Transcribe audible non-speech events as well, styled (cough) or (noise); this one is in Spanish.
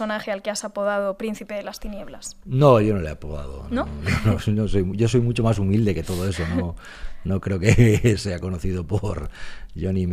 personaje al que has apodado Príncipe de las Tinieblas? No, yo no le he apodado. ¿No? (laughs) yo soy mucho más humilde que todo eso. No, (laughs) No creo que (laughs) sea conocido por yo ni